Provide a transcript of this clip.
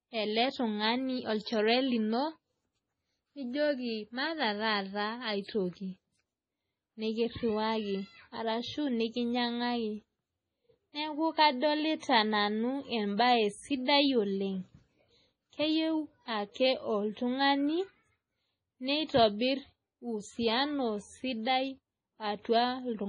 ele tungani matejo olchore lino, nijoki maata taata aitoki, nikiriwaki arashu nikinyiangaki. neeku kadolita nanu ebae sidai Oleng. keyieu ake oltungani neitobir usiano sidai atua